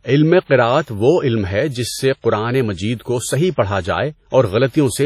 علم قراءت وہ علم ہے جس سے قرآن مجید کو صحیح پڑھا جائے اور غلطیوں سے